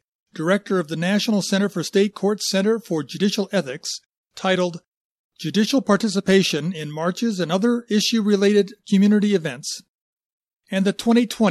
director of the National Center for State Court Center for Judicial Ethics, titled Judicial Participation in Marches and Other Issue Related Community Events, and the 2020